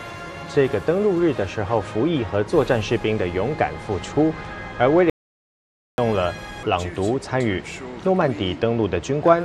这个登陆日的时候服役和作战士兵的勇敢付出。而威廉用了。朗读参与诺曼底登陆的军官